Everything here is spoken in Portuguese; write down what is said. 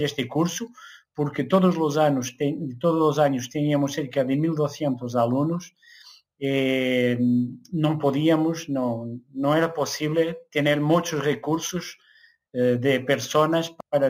este curso, porque todos os anos todos os anos tínhamos cerca de 1.200 alunos. Eh, não podíamos, não, não era possível ter muitos recursos eh, de pessoas para